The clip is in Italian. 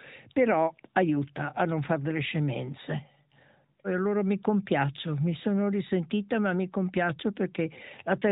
però aiuta a non fare delle scemenze. E allora mi compiaccio, mi sono risentita, ma mi compiaccio perché la